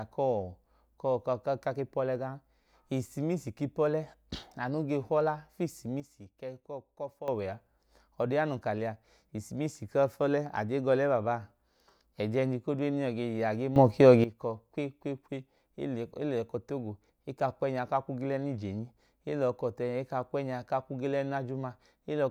ka kipọlẹ glan isimisi kipọlẹ anu ge họla fii isimisi ke fuọ we a. Ọdi ya nun ka lẹy, isimisi kefọlẹ a jen golẹ baba ẹjẹnji lodre ne yọ ge he a age mọọ ke yọ ge kọ kwe kwe kwe. Ele-ele kọ togo e ka kwẹnya w kaa kwu gelẹ nii jannyi, elọọkọ tẹnya eka kwa u ka kwu gl’ene ajuma,